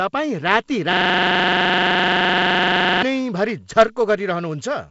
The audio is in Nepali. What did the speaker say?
तपाईँ राति दिनैभरि झर्को गरिरहनुहुन्छ।